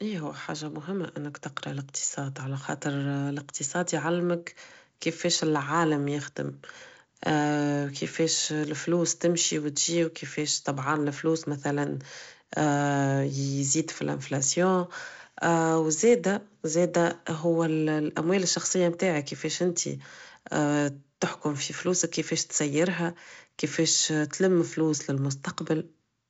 هيه هو حاجة مهمة انك تقرا الاقتصاد خاطر الاقتصاد يعلمك كيفاش العالم يخدم كيفاش الفلوس تمشي و تجي و كيفاش طبعان الفلوس مثلا يزيد في l'inflation و زادا هو الاموال الشخصية متاعك كيفاش انت تحكم في فلوسك كيفاش تسيرها كيفاش تلم فلوس للمستقبل